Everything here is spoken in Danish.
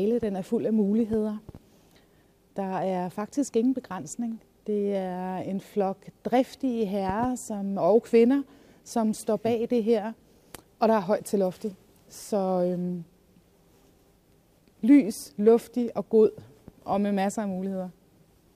den er fuld af muligheder. Der er faktisk ingen begrænsning. Det er en flok driftige herrer som, og kvinder, som står bag det her, og der er højt til loftet. Så øh, lys, luftig og god, og med masser af muligheder.